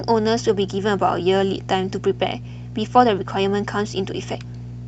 owners will be given about year's lead time to prepare before the requirement comes into effect